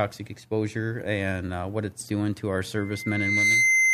toxic exposure and uh, what it's doing to our servicemen and women.